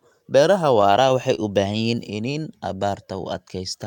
Beeraha waara waxay u baahan yihiin iniin abaarta u adkaysta.